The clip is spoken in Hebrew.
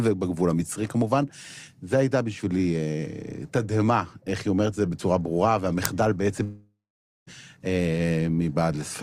ובגבול המצרי כמובן. זה הייתה בשבילי אה, תדהמה, איך היא אומרת את זה בצורה ברורה, והמחדל בעצם אה, מבעד